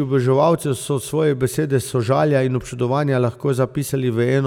oboževalcev so svoje besede sožalja in občudovanja lahko zapisali v